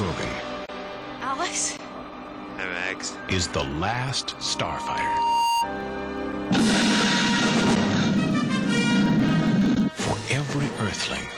Rogan. Alex? is the last Starfighter. For every Earthling